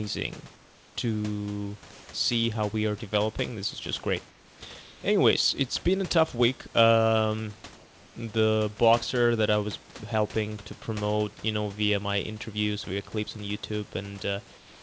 amazing to see how we are developing this is just great anyways it's been a tough week um the boxer that I was helping to promote, you know, via my interviews, via clips on YouTube, and uh,